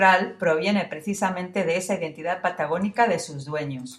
"Austral" proviene precisamente de esa identidad patagónica de sus dueños.